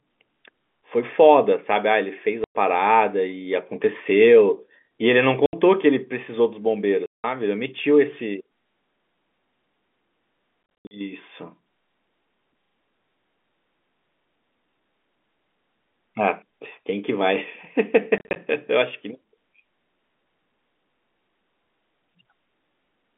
foi foda, sabe? Ah, ele fez parada e aconteceu. E ele não contou que ele precisou dos bombeiros, sabe? Ele omitiu esse isso. Ah, quem que vai? Eu acho que